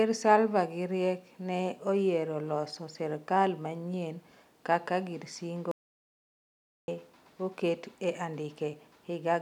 salva gi Riek nee oyiere loso sirikal manyien kaka gir singo okete andike higa